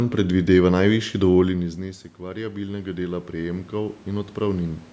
predvideva najvišji dovoljeni znesek variabilnega dela prejemkov in odpravnin.